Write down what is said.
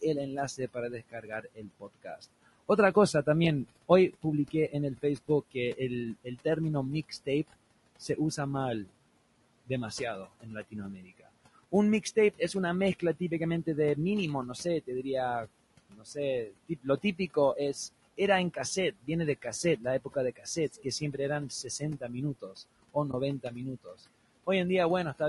el enlace para descargar el podcast. Otra cosa también, hoy publiqué en el Facebook que el, el término mixtape se usa mal demasiado en Latinoamérica. Un mixtape es una mezcla típicamente de mínimo, no sé, te diría no sé, lo típico es, era en cassette, viene de cassette, la época de cassette, que siempre eran 60 minutos o 90 minutos. Hoy en día, bueno, está